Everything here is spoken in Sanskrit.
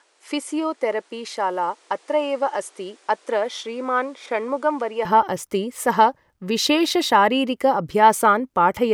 ऴिसियो तेरपि शाला अत्र एव अस्ति अत्र श्रीमान् षण्मुखं वर्यः अस्ति सः विशेषशारीरिक अभ्यासान् पाठयति